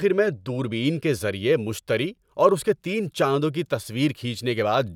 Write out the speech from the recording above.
میں دوربین کے ذریعے مشتری اور اس کے تین چاندوں کی تصویر کھینچنے کے بعد